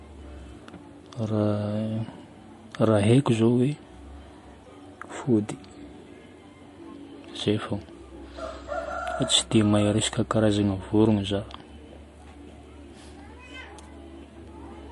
Raha haiko zao hoe fody. Zay fôgna fa tsy dia mahay resaka karazagna vorogno zaho.